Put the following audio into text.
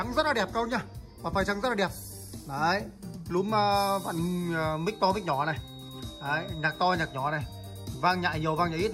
trắng rất là đẹp các bác nhá mặt phay trắng rất là đẹp đấy lúm uh, vặn uh, mic to mic nhỏ này đấy nhạc to nhạc nhỏ này vang nhại nhiều vang nhạy ít